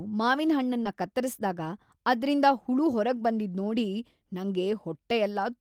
ಮಾವಿನ್‌ಹಣ್ಣನ್ನ ಕತ್ತರಿಸ್ದಾಗ ಅದ್ರಿಂದ ಹುಳು ಹೊರಗ್ಬಂದಿದ್ ನೋಡಿ ನಂಗೆ ಹೊಟ್ಟೆ ಎಲ್ಲ